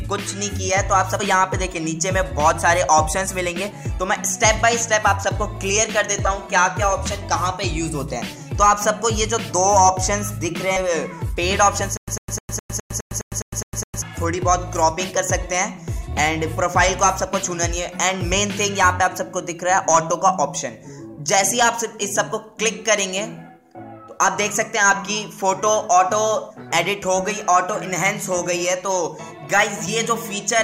कुछ नहीं किया है तो आप सबको यहाँ पे देखिए नीचे में बहुत सारे ऑप्शंस मिलेंगे तो मैं स्टेप बाय स्टेप आप सबको क्लियर कर देता हूँ क्या क्या ऑप्शन कहाँ पे यूज़ होते हैं तो आप सबको ये जो दो ऑप्शन दिख रहे हैं ये पेड ऑप्शन थोड़ी बहुत क्रॉपिंग कर सकते हैं एंड प्रोफाइल को आप सबको छूना नहीं है एंड मेन थिंग यहाँ पे आप सबको दिख रहा है ऑटो का ऑप्शन जैसे ही आप इस सबको क्लिक करेंगे तो आप देख सकते हैं आपकी फ़ोटो ऑटो एडिट हो गई ऑटो इन्हेंस हो गई है तो गाइज ये जो फीचर